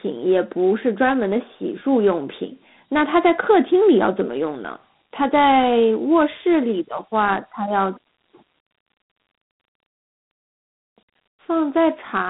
品，也不是专门的洗漱用品。那它在客厅里要怎么用呢？它在卧室里的话，它要。放在茶